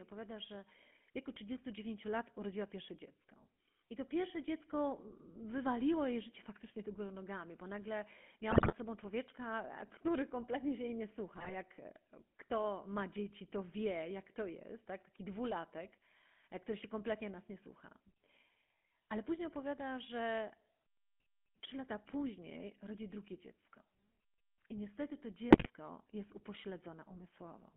opowiada, że w wieku 39 lat urodziła pierwsze dziecko. I to pierwsze dziecko wywaliło jej życie faktycznie do góry nogami, bo nagle miała pod sobą człowieczka, który kompletnie się jej nie słucha. Jak e, kto ma dzieci, to wie, jak to jest, tak? taki dwulatek, e, który się kompletnie nas nie słucha. Ale później opowiada, że trzy lata później rodzi drugie dziecko. I niestety to dziecko jest upośledzone umysłowo